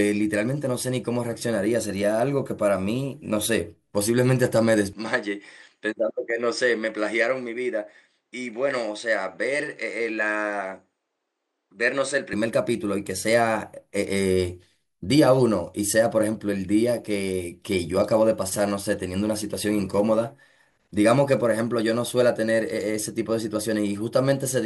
literalmente no sé ni cómo reaccionaría, sería algo que para mí, no sé, posiblemente hasta me desmaye pensando que, no sé, me plagiaron mi vida. Y bueno, o sea, ver eh, eh, la vernos el primer capítulo y que sea eh, eh, día uno y sea, por ejemplo, el día que, que yo acabo de pasar, no sé, teniendo una situación incómoda. Digamos que, por ejemplo, yo no suela tener eh, ese tipo de situaciones y justamente ese